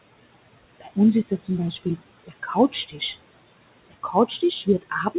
Bei uns ist das zum Beispiel der Couchtisch. Der Couchtisch wird abends